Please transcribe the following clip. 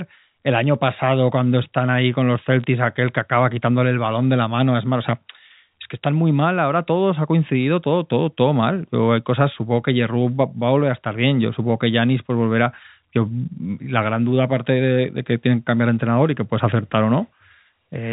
el año pasado cuando están ahí con los Celtics, aquel que acaba quitándole el balón de la mano. Es más, o sea, es que están muy mal. Ahora todos ha coincidido, todo, todo, todo mal. Yo, hay cosas, supongo que Jerru va, a volver a estar bien. Yo supongo que Yanis pues volverá. Yo, la gran duda, aparte de, que tienen que cambiar de entrenador y que puedes acertar o no,